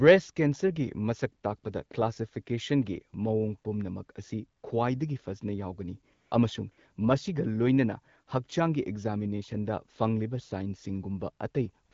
breast ꯀꯦꯟꯁꯔꯒꯤ ꯃꯁꯛ ꯇꯥꯛꯄꯗ ꯀ꯭ꯂꯥꯁꯤꯐꯤꯀꯦꯁꯟꯒꯤ ꯃꯑꯣꯡ ꯄꯨꯝꯅꯃꯛ ꯑꯁꯤ ꯈ꯭ꯋꯥꯏꯗꯒꯤ ꯐꯖꯅ ꯌꯥꯎꯒꯅꯤ, ꯑꯃꯁꯨꯡ ꯃꯁꯤꯒ ꯂꯣꯏꯅꯅ ꯍꯛꯆꯥꯡꯒꯤ ꯑꯦꯛꯖꯥꯃꯤꯅꯦꯁꯟꯗ ꯐꯪꯂꯤꯕ ꯁꯥꯏꯟꯁꯤꯡꯒꯨꯝꯕ ꯑꯇꯩ